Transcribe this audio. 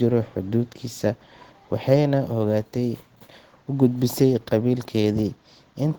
jiro hadhuudhkiisa, waxayna xogtaas u gudbisay qabiilkeedii.